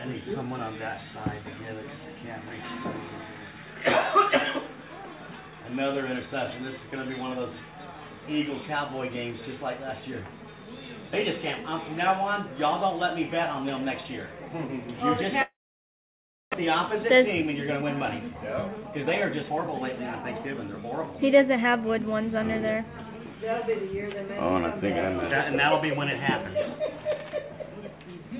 I need someone on that side to get it because I can't reach Another interception. This is going to be one of those Eagle Cowboy games just like last year. They just can't. Um, from now on, y'all don't let me bet on them next year. you oh, just say the opposite Does team and you're going to win money. Because they are just horrible lately on Thanksgiving. They're horrible. He doesn't have wood ones under there. That'll be the year Oh, and I think I am That, and that'll be when it happens.